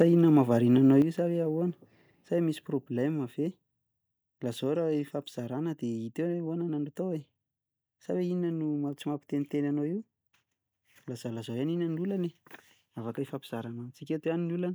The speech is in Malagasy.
inona no mahavarina anao io sa hoe ahoana? Sa hoe misy problema ve? Lazao raha ifampizarana dia hita eo hoe ahoana no atao e sa hoe inona no ma- tsy mampiteniteny anao io? Lazalazao ihany hoe inona ny olana e. Afaka ifampizarana amintsika eto ihany ny olana.